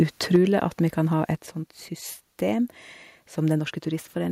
utrulig at vi kan ha et sånt system som Den Norske Turistforeningen